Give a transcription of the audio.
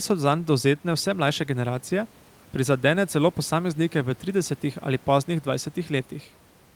so zanj dovzetne vse mlajše generacije, prizadene celo posameznike v tridesetih ali poznih dvajsetih letih.